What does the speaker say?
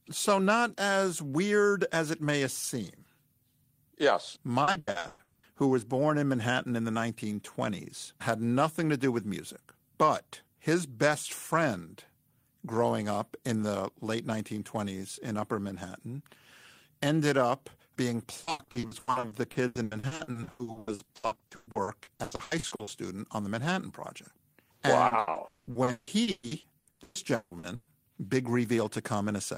So, not as weird as it may seem. Yes. My dad, who was born in Manhattan in the 1920s, had nothing to do with music. But his best friend growing up in the late 1920s in Upper Manhattan ended up being plucked. He was one of the kids in Manhattan who was plucked to work as a high school student on the Manhattan Project. And wow. When he, this gentleman, big reveal to come in a